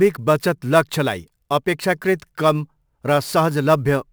बचत लक्ष्यलाई अपेक्षाकृत कम र सहजलभ्य